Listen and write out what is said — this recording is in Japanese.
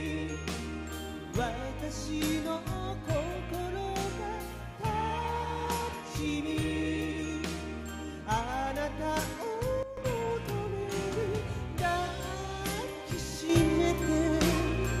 私の心が立ちあなたを求める抱きしめて